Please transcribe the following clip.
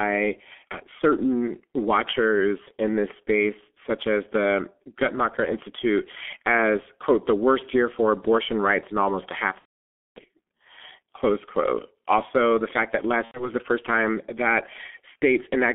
by uh, certain watchers in this space, such as the Guttmacher Institute, as, quote, the worst year for abortion rights in almost a half close quote. Also, the fact that last the first time that states enacted